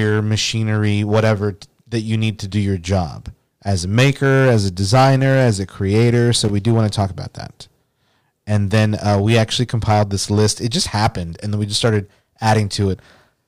machinery, whatever t- that you need to do your job as a maker, as a designer, as a creator. So we do want to talk about that. And then uh, we actually compiled this list. It just happened, and then we just started adding to it